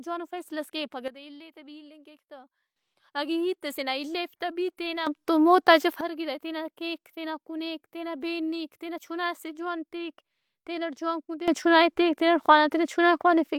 جوانو فیصلہ ئس کے۔ پھگہ نا دے اِلّے تہ بھی الِّنگ کیک تہ۔ اگہ ہیت ئسے نا اے الّیپ تہ بھی تینا تو محتاج اف۔ ہر گڑا ئے تینا کیک تینا کُنیک۔ تینا ئے بینِک۔ تینا چُناس ئے جوان تیک۔ تینٹ جوان کن یا چنا ئے تیک۔